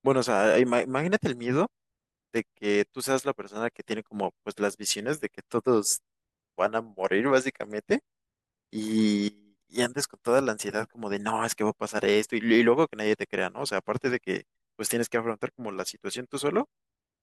bueno, o sea, ima- imagínate el miedo de que tú seas la persona que tiene como, pues las visiones de que todos van a morir básicamente y, y andes con toda la ansiedad como de, no, es que va a pasar esto y, y luego que nadie te crea, ¿no? O sea, aparte de que, pues tienes que afrontar como la situación tú solo.